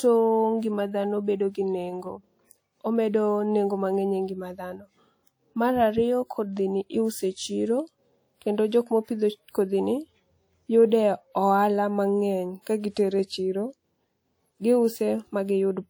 ngima dhano bedo gi nengo. Omedo nengo mang'eny e ngima dhano. Mar ariyo kodhi ni iuse chiro kendo jok mopidho kodhi ni yude ohala mang'eny ka gitere chiro giuse ma giyud